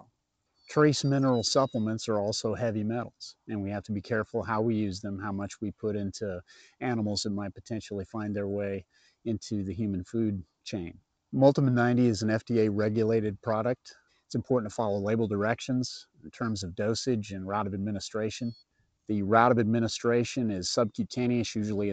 Trace mineral supplements are also heavy metals, and we have to be careful how we use them, how much we put into animals that might potentially find their way into the human food chain. Multimin 90 is an FDA regulated product. It's important to follow label directions in terms of dosage and route of administration. The route of administration is subcutaneous, usually